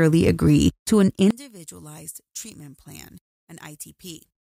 agree to an individualized treatment plan, an ITP.